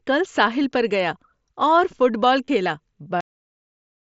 کل ساحل پر گیا اور فٹ بال کھیلا۔ بڑا